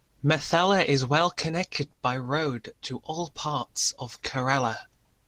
Methala is well connected by road to all parts of kerala.